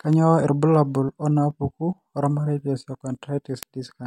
Kainyio irbulabul onaapuku ormarei leosteochondritis dissecans?